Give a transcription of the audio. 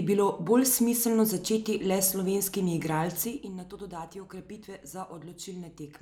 bilo bolj smiselno začeti le s slovenskimi igralci in nato dodati okrepitve za odločilne tekme?